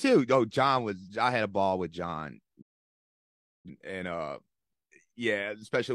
too. Oh, John was I had a ball with John. And uh yeah, especially